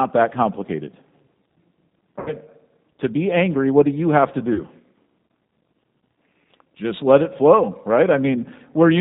that complicated. Right? To be angry, what do you have to do? Just let it flow, right? I mean, were you